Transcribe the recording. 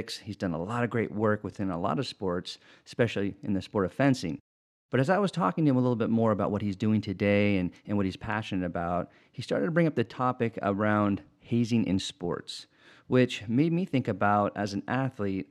He's done a lot of great work within a lot of sports, especially in the sport of fencing. But as I was talking to him a little bit more about what he's doing today and, and what he's passionate about, he started to bring up the topic around hazing in sports, which made me think about as an athlete